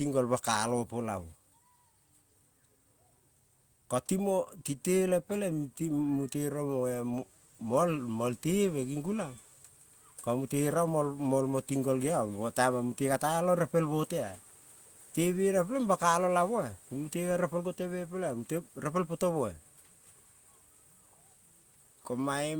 ting gol bakalo opo la-mo, ko timo-ting tele peleng ti mute rong-e mol, mol teve ging gulang, ko mute eria-mol mo ting gol eong-go taimong mute katealong repel mo otea, mute bena pele-ing bakalo lamoa, mo mute-e repel gote me peleng-a mute repel potomo-a ko mae